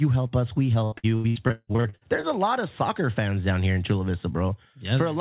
You help us, we help you, we spread the word. There's a lot of soccer fans down here in Chula Vista, bro. Yeah, For the